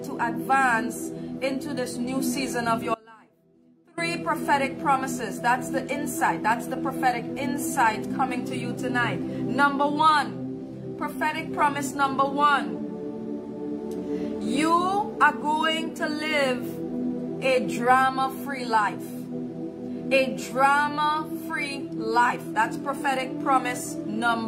to advance into this new season of your three prophetic promises. That's the insight. That's the prophetic insight coming to you tonight. Number one, prophetic promise number one. You are going to live a drama-free life. A drama-free life. That's prophetic promise number